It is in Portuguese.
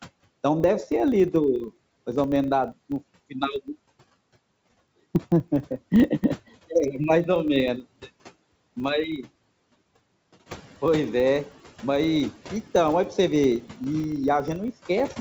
Então deve ser ali do mais ou menos da- no final, é, mais ou menos. Mas, pois é, mas então, aí pra você ver, e a gente não esquece,